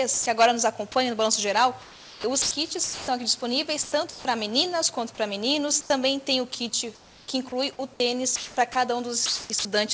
que agora nos acompanham no Balanço Geral, os kits que estão aqui disponíveis, tanto para meninas quanto para meninos. Também tem o kit que inclui o tênis para cada um dos estudantes